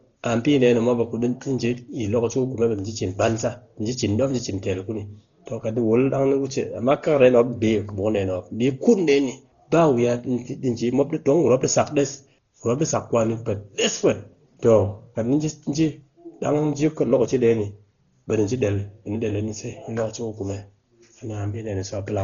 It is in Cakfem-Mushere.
a mbi ɗee ni mop a ku kat mop di ji yi lokaci ku kume ɓe ɗi cin banza, di ji, mop di ji cin tel ku ni. Kat di wul, dang ni wuce, amma kakar dee ni mop ni mop a kɨbukun ɗee mop. Mbi kun dee ni ba wuya ɗi ji, don gurum mop ɗi sak des, gurum mop ɗi sak kwani pwet des pwet. Toh kat ni ji, ji dang ji kɨ lokaci ɗee ni, ɓe di ji del ɓe ni del a ni tse yi lokaci ku kume, a mbi ɗee ni tse, a plang.